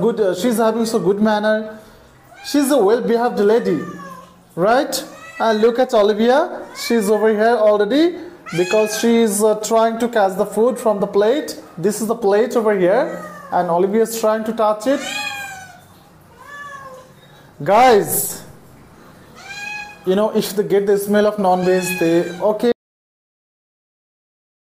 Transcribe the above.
good. Uh, she's having so good manner. She's a well-behaved lady, right? And uh, look at Olivia. She's over here already because she is uh, trying to catch the food from the plate. This is the plate over here, and Olivia is trying to touch it. Guys, you know, if they get the smell of non veg, they okay,